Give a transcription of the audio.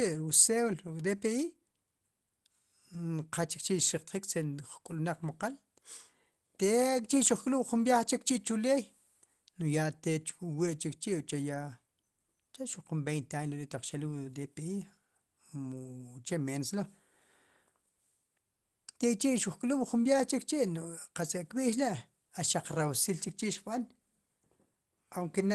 ruk'cedula y dpi qachikchi'xriqtjik si uj k'ulb'naq mu qal tek'chi' xuj k'lub' jun b'iaaj chichi'chu leey no'j yaa tech wu wee chikchi' uche jun veinte años ri ri'wu xeluul wu dpi mu uche menos lo' tek'chi'xuj k'lub' jun viaajchikchi' no'j qatzz k'a kb'i'xla' k'a xaq rawsil chikchi' xiq b'an awke